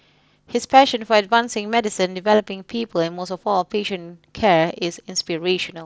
his passion for advancing medicine developing people and most of all patient care is inspirational